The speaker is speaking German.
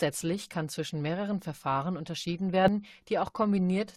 Grundsätzlich kann zwischen mehreren Verfahren unterschieden werden, die auch kombiniert